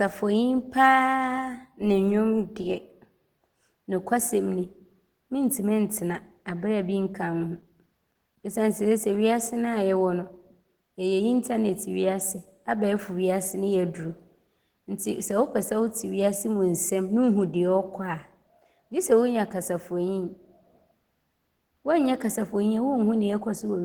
Kasafonin pa ara ne nnwom deɛ, nokwasɛm ni, mentim ntena abrɛ a bi nka nho esiane sɛ seesei wiase no a yɛwɔ no ɔyɛ intanɛte wiase, abɛɛfo wiase ne yɛaduru no nti sɛ wopɛ sɛ wote wiase mu nsɛm ne wohu deɛ ɔrekɔ a, gye sɛ wonya kasafonin. Woannya kasafonin a, wonhu deɛ ɔrekɔ so wɔ